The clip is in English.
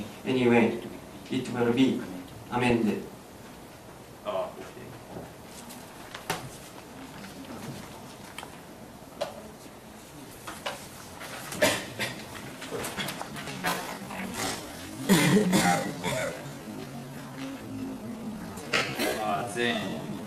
anyway it will be amended. then